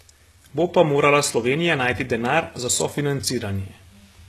Bo pa morala Slovenija najti denar za sofinanciranje.